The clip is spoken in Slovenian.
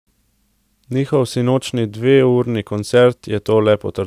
Njihov sinočnji dveurni koncert je to le